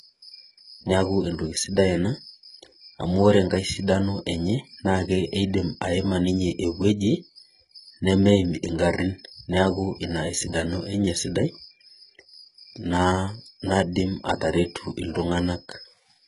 Neeku entoki sidai ena, amu ore enkae sidano enye naa keidim ninye aimaa eweji nemeim ngarin ,neeku ina esidano enye sidai naidim atareto iltunganak.